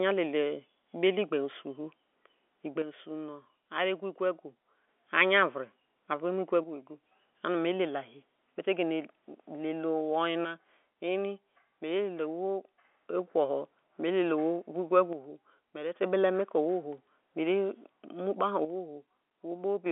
nya lele ekpele igbensu hu igbensu no a re guegu a nya vre ave muo iguegu e gu ano me lelia hi me te gine lele owo yene eri me re lele owho gwo ho mere ta ekpele me re lele guigwe